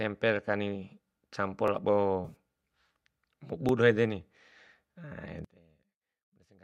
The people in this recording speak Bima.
tempe re kani muni campo labo obu rau edeni bunesi nggahi